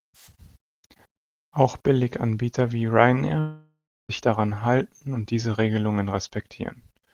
Auch Billiganbieter wie Ryanair sich daran halten und diese Regelung respektieren.